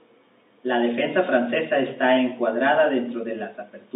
La defensa francesa está encuadrada dentro de las aperturas